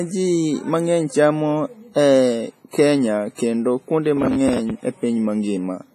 ji mang'eny chamo e Kenya kendo kuonde mang'eny e piny mangima.